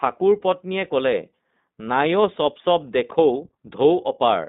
ঠাকুৰ পত্নীয়ে কলে নাঞ চপচপ দেখৌ ঢৌ অপাৰ